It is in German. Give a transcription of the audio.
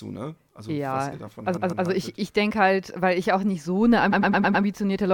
ne? Also, ja, also ich, ich denke halt, weil ich auch nicht so eine ambitionierte